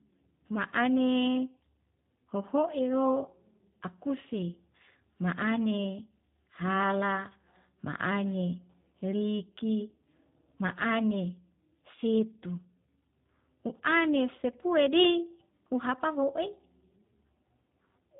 Ma'ane hoho'e o akuse ma'ane hala ma'ane liki ma'ane setu u'ane sepue di uhapaho e